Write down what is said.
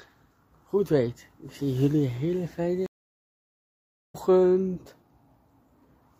goed weet. Ik zie jullie hele fijne ochtend.